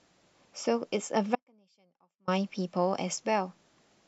so it's a my people as well